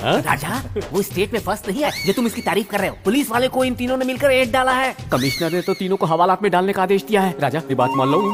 हा? राजा वो स्टेट में फर्स्ट नहीं है जो तुम इसकी तारीफ कर रहे हो पुलिस वाले को इन तीनों ने मिलकर एड डाला है कमिश्नर ने तो तीनों को हवालात में डालने का आदेश दिया है राजा मेरी बात मान लो